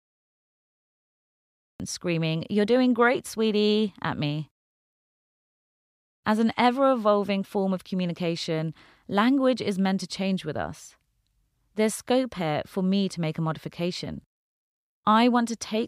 screaming, You're doing great, sweetie, at me. As an ever evolving form of communication, Language is meant to change with us. There's scope here for me to make a modification. I want to take